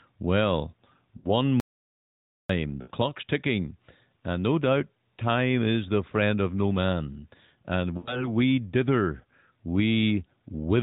Well, one time. The clock's ticking, and no doubt time is the friend of no man. And we dither, we